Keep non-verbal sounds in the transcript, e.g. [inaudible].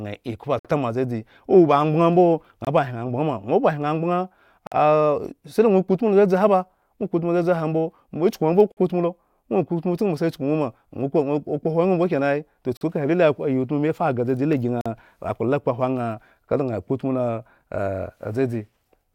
hyen ikhpu atamadzadzi owo ba angban mboo na ba hyan angban ma owo gno hyan angban saidai nwo kpo utma gn o wo dzadzi hai mbo moa chuku no okhro utmu owo gno kpo utmu chin moa sa chuku no ma nwo kpokpo kpohe are la yi utmu bmi la fa aga dzadzi laa ygi ña "la a" kpohwo na gna kpo utmu [hesitation] adzadzi